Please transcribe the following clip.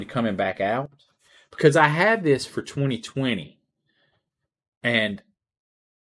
to coming back out because I had this for 2020, and